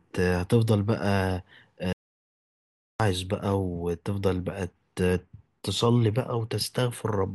هتفضل بقى تتعظ بقى وتفضل بقى ت- تصلي بقى وتستغفر